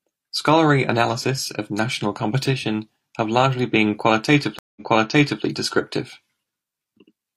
Scholarly analyses of national competition have largely been qualitatively descriptive.